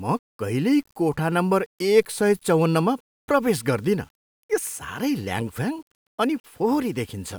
म कहिल्यै कोठा नम्बर एक सय चौवन्नमा प्रवेश गर्दिनँ, यो साह्रै ल्याङफ्याङ अनि फोहोरी देखिन्छ।